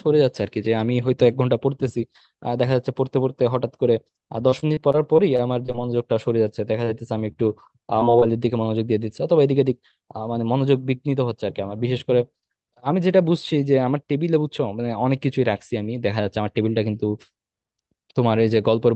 সরে যাচ্ছে আর কি যে আমি হয়তো এক ঘন্টা পড়তেছি আর দেখা যাচ্ছে পড়তে পড়তে হঠাৎ করে আর দশ মিনিট পড়ার পরই আমার যে মনোযোগটা সরে যাচ্ছে দেখা যাইতেছে আমি একটু মোবাইলের দিকে মনোযোগ দিয়ে দিচ্ছি অথবা এদিকে দিক আহ, মানে মনোযোগ বিঘ্নিত হচ্ছে আর কি আমার বিশেষ করে আমি যেটা বুঝছি যে আমার টেবিলে বুঝছো মানে অনেক কিছুই রাখছি আমি দেখা যাচ্ছে আমার টেবিলটা কিন্তু তোমার এই যে গল্পের